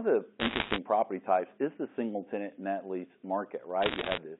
of the interesting property types is the single tenant net lease market, right? You have the